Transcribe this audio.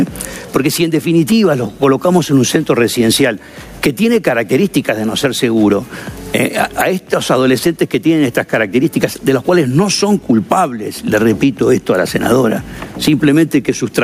Porque si en definitiva los colocamos en un centro residencial que tiene características de no ser seguro, eh, a estos adolescentes que tienen estas características, de las cuales no son culpables, le repito esto a la senadora, simplemente que sus